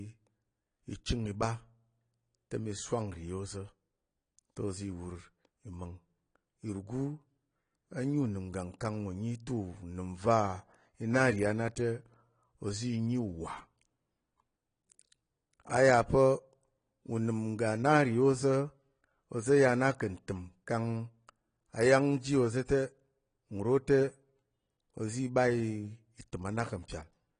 i chəng i ɓa, te mi swang nri ôza̱ te i wur i ma̱ng. Irugu a nyi unəm uga nkang wo nyi te unəm va i na nri a na te ozi nyi u wa. A yà pa̱ unəm uga nna nri ôza̱, oza̱ ya na ka̱ ntəm kang ayang ji oza̱ te nro te oza̱ i ɓa i təm a na ka̱ mpyal